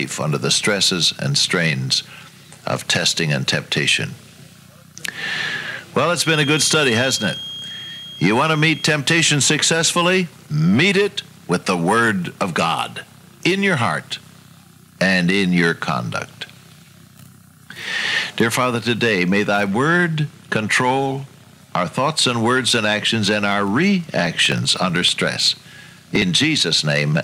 under the stresses and strains of testing and temptation. Well, it's been a good study, hasn't it? You want to meet temptation successfully? Meet it with the Word of God in your heart and in your conduct. Dear Father, today may Thy Word control our thoughts and words and actions and our reactions under stress. In Jesus' name,